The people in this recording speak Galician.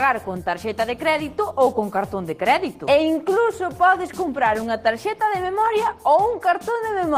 pagar con tarxeta de crédito ou con cartón de crédito. E incluso podes comprar unha tarxeta de memoria ou un cartón de